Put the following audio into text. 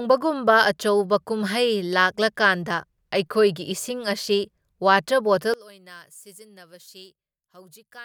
ꯂꯨꯍꯣꯡꯕꯒꯨꯝꯕ ꯑꯆꯧꯕ ꯀꯨꯝꯍꯩ ꯂꯥꯛꯂꯀꯥꯟꯗ ꯑꯈꯣꯏꯒꯤ ꯏꯁꯤꯡ ꯑꯁꯤ ꯋꯥꯇꯔ ꯕꯣꯇꯜ ꯑꯣꯏꯅ ꯁꯤꯖꯤꯟꯅꯕꯁꯤ ꯍꯧꯖꯤꯛꯀꯥꯟꯗꯤ